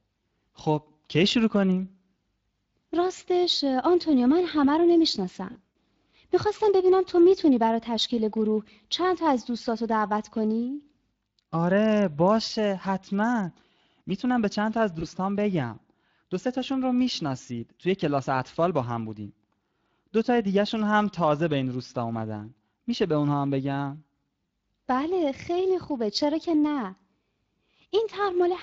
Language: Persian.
خب کی شروع کنیم؟ راستش آنتونیو من همه رو نمیشناسم. میخواستم ببینم تو میتونی برای تشکیل گروه چند تا از رو دعوت کنی؟ آره باشه حتما میتونم به چند تا از دوستان بگم دو سه تاشون رو میشناسید توی کلاس اطفال با هم بودیم دو تای دیگهشون هم تازه به این روستا اومدن میشه به اونها هم بگم بله خیلی خوبه چرا که نه این طرح مال